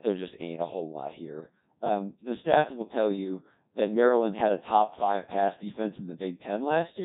there just ain't a whole lot here. Um, the stats will tell you that Maryland had a top five pass defense in the Big Ten last